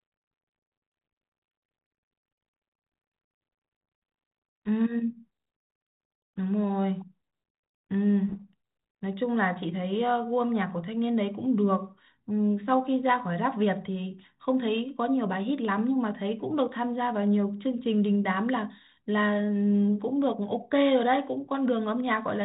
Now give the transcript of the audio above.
Ừ, đúng rồi. Ừ. Nói chung là chị thấy ờ, gu âm nhạc của thanh niên đấy cũng được. Ừm, sau khi ra khỏi rap Việt thì không thấy có nhiều bài hit lắm nhưng mà thấy cũng được tham gia vào nhiều chương trình đình đám là là ừm, cũng được ok rồi đấy, cũng con đường âm nhạc gọi là